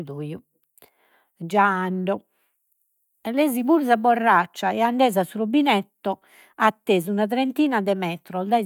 corridoiu. Già ando, e leesi puru sa borraccia e andesi a su rubinetto, attesu una trentina de metros, dae